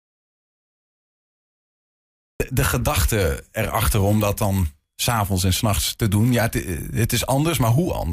de, gedachte erachter om dat dan s'avonds en s'nachts te doen? Ja, het, is anders, maar hoe anders?